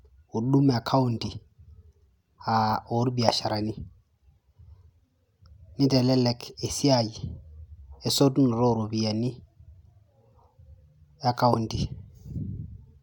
huduma e county orbiasharani ,nitelelek esiai esutunoto oropiyani e county.